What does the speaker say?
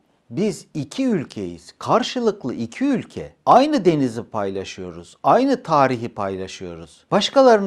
biz iki ülkeyiz. Karşılıklı iki ülke. Aynı denizi paylaşıyoruz. Aynı tarihi paylaşıyoruz. Başkalarına